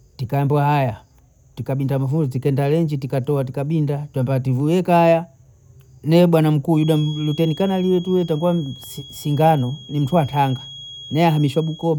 tikambiwa haya, tikabinda muvuzi, tikaenda rengi, tikatoa tikabinda twambia ti hivi we kaya. mye bwana mkuu yuda m- metani kama lie tuita kwani singano ni mtu wa tanga naye ahamishwa bukoba